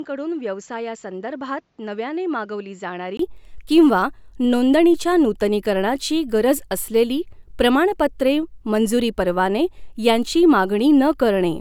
व्यवसायासंदर्भात नव्याने मागवली जाणारी किंवा नोंदणीच्या नूतनीकरणाची गरज असलेली प्रमाणपत्रे मंजूरी परवाने यांची मागणी न करणे